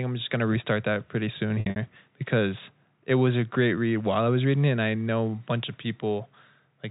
I'm just gonna restart that pretty soon here because it was a great read while I was reading it, and I know a bunch of people like